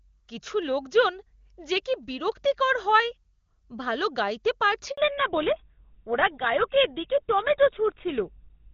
কিছু লোকজন যে কি বিরক্তিকর হয়! ভালো গাইতে পারছিলেন না বলে ওরা গায়কের দিকে টমেটো ছুঁড়ছিল।